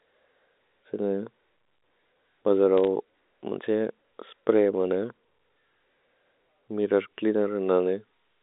से न बजरौ मुन्से स्प्रय् मने मिरर् च्लेअनेर् न ने।